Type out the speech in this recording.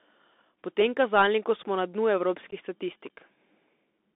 Po tem kazalniku smo na dnu evropskih statistik.